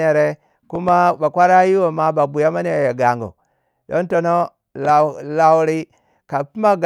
nere kuma bakwara yiro ma ba bwuyaniya gangu. don tono lauri ka pima